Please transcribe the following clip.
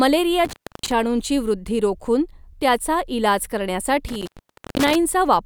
मलेरियाच्या विषाणुंची वृद्धि रोखून त्याचा इलाज करण्यासाठी क्विनाइनचा वापर